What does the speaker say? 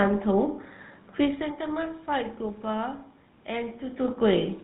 Mantou Chrysanthemum Fried Garoupa and Tutu Kueh